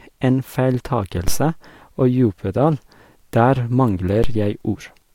en feiltakelse og Djupedal - der mangler jeg ord.